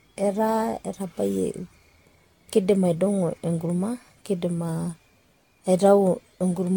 etabayie, kidim aidongo enkurma, kidim aitau enkurma